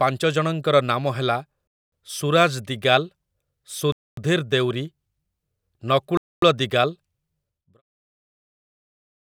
ପାଞ୍ଚ ଜଣଙ୍କର ନାମ ହେଲା ସୁରାଜ ଦିଗାଲ, ସୁଧୀର ଦେଉରୀ, ନକୁଳ ଦିଗାଲ, ବ୍ରହ୍ମାନନ୍ଦ ଦିଗାଲ